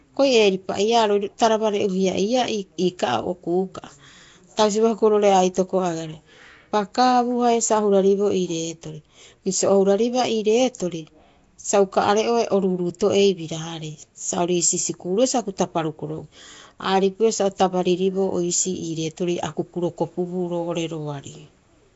Hioko'i eeripa iiaa taraba re'u hia iiaa ii ka'oo okuu ka'a. Ta bisiobaa hioko'i roo'ore aitoko agare, paakaabu haia sa o hurariboo ii reetori. Bisio o huraribaa ii reetori, sa uka are'oe o ruuruuto'ei biraarei. Sa ori iisi sikuuru'ue sa akukupita parukoro'ue. A aripuia sa o tabaririboo iisii ii reetori akuku rokopubuu roo'ore roari.